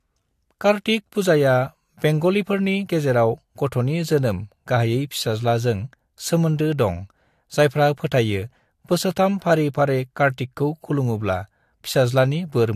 कार्तिक पूजाया बेंग'लिफोरनि गेजेराव गथ'नि जोनोम (गाहायै फिसाज्ला) जों सोमोनदो दं जायफ्रा फोथायो बोसोरथाम फारि फारि कार्टिकखौ खुलुमोब्ला फिसाज्लानि बोर